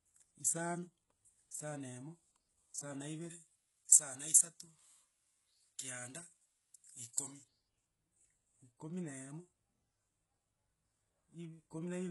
isano, isano na emo, isano na ibere, isano na isato, kianda, ikomi. Ikomi na emo, ibe ikomi na